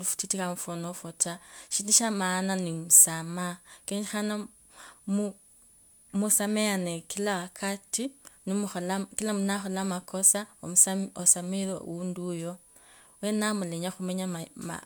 futiti taa. Shindi sha maana ni msamaha kenyekhane mu musamahane kila wakati, nimukhola kila muntu nakhola makosa msamehe omuntu oyo wenao mwelenya khumenya ma ma